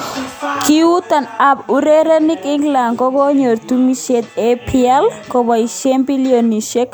Kiuito ab urerenik England kokoyay timisiek ab EPL koboisie bilionisiek